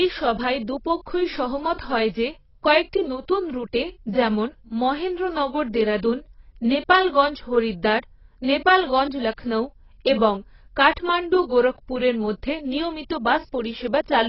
সভায় দু পক্ষই সহমত হয় যে, কয়েকটি নতুন রুটে, যেমন মহেন্দ্রনগর দেরাদুণ, নেপালগঞ্জ হরিদ্বার, নেপালগঞ্জ লক্ষ্ণৌ এবং কাঠমান্ডু গোরক্ষপুরের মধ্যে নিয়মিত বাস পরিষেবা চালু